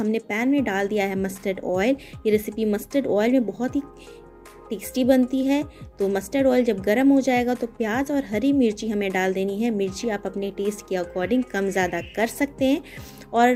हमने पैन में डाल दिया है मस्टर्ड ऑयल ये रेसिपी मस्टर्ड ऑयल में बहुत ही टेस्टी बनती है तो मस्टर्ड ऑयल जब गर्म हो जाएगा तो प्याज और हरी मिर्ची हमें डाल देनी है मिर्ची आप अपने टेस्ट के अकॉर्डिंग कम ज़्यादा कर सकते हैं और